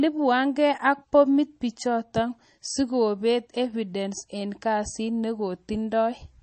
Kalipuanke ak pomit bichotok sikobet evidence Ang kesit nekotindoi